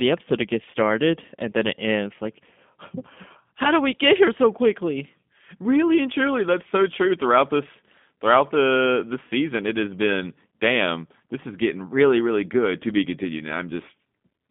the episode to get started," and then it ends. Like, how do we get here so quickly? Really and truly, that's so true. Throughout this throughout the the season, it has been damn. This is getting really really good. To be continued. I'm just